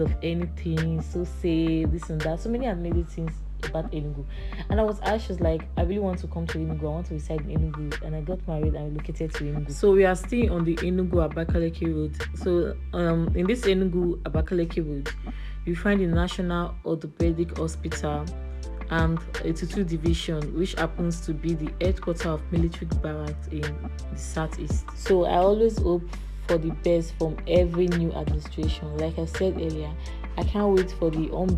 of anything so safe this and that so many amazing things about Enugu. And I was asked, like, I really want to come to Enugu. I want to reside in Enugu. And I got married and relocated to Enugu. So we are still on the Enugu Abakaliki Road. So um, in this Enugu Abakaliki Road, you find the National Orthopedic Hospital and 82 Division, which happens to be the headquarters of military barracks in the southeast. So I always hope for the best from every new administration. Like I said earlier, I can't wait for the